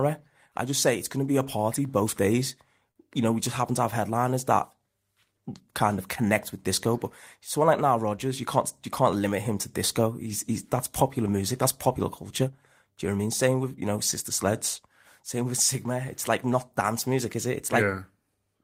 I just say it's going to be a party both days. You know, we just happen to have headliners that kind of connect with disco. But someone like Nile Rodgers, you can't you can't limit him to disco. He's he's that's popular music. That's popular culture. Do you know what I mean? Same with you know Sister Sledge. Same with Sigma. It's like not dance music, is it? It's like yeah.